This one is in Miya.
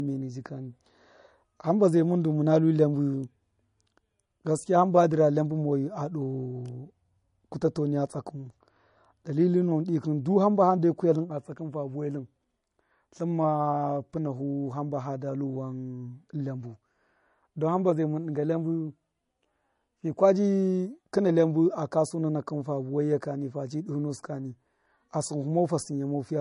miyamiyeni jikani, hṫnba zai mṫn du mṫna lu iyabṫ gaskiya hamba dṫra iyabṫ moyu adoo kuta to niya tsakṫ mu, dalilinuwun dṫkṫ du hamaba hande kuya itṫn a tsakṫn fa buwe iṫn, itṫnma pṫnahu himba fada lu wan iyabu, don hamba zai mṫn dṫnga iyabi, hikwabi kina iyabṫ a kasu nunakn fa buwaiya kani faji dṫhinusṫ kani, asinhu mau fasṫnyamau fiya